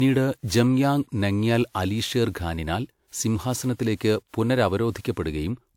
പിന്നീട് ജംയാങ് നംഗ്യാൽ അലി ഷേർ ഖാനിനാൽ സിംഹാസനത്തിലേക്ക് പുനരവരോധിക്കപ്പെടുകയും